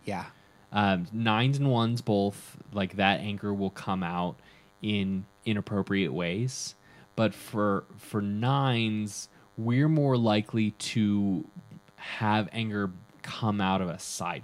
Yeah. Um, nines and ones both like that anger will come out in inappropriate ways, but for for nines, we're more likely to have anger come out of us